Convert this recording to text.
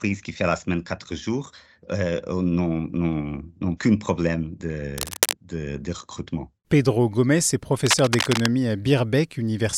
qui font la semaine quatre jours euh, n'ont qu'un problème de, de recrutement. Pedro Gomez est professeur d'économie à Birbeck, Université